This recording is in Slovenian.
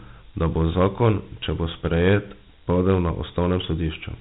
da bo zakon, če bo sprejet, padel na ustavnem sodišču.